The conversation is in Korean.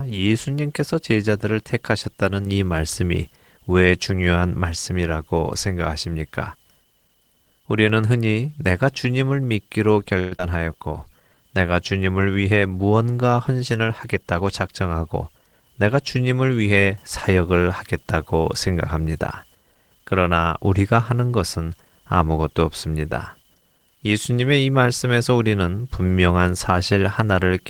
예수님께서 제자들을 택하셨다는 이 말씀이 왜 중요한 말씀이라고 생각하십니까? 우리는 흔히 내가 주님을 믿기로 결단하였고 내가 주님을 위해 무언가 헌신을 하겠다고 작정하고 내가 주님을 위해 사역을 하겠다고 생각합니다. 그러나 우리가 하는 것은 아무것도 없습니다. 예수님의 이 말씀에서 우리는 분명한 사실 하나를